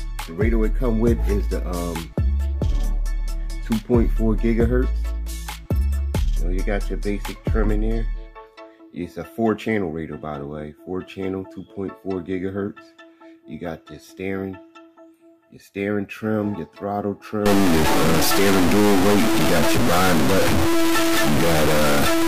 radio it come with is the um, 2.4 gigahertz. So you got your basic trim in there. It's a four channel radio, by the way. Four channel, 2.4 gigahertz. You got your steering, your steering trim, your throttle trim, your uh, steering dual rate. You got your bind button. You got uh,